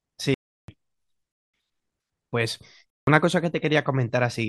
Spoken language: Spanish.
Sí. Pues una cosa que te quería comentar así,